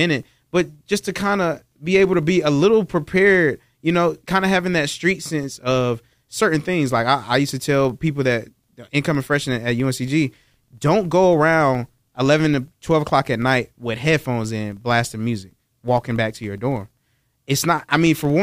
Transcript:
it, but just to kind of be able to be a little prepared, you know, kind of having that street sense of certain things. Like I, I used to tell people that incoming freshmen at UNCG, don't go around 11 to 12 o'clock at night with headphones in, blasting music, walking back to your dorm. It's not, I mean, for one,